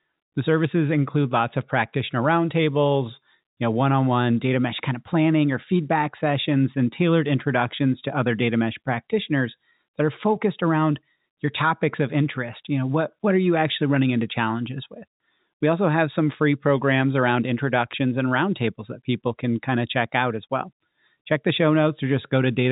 The services include lots of practitioner roundtables, you know, one-on-one data mesh kind of planning or feedback sessions and tailored introductions to other data mesh practitioners that are focused around your topics of interest. You know, what what are you actually running into challenges with? We also have some free programs around introductions and roundtables that people can kind of check out as well. Check the show notes or just go to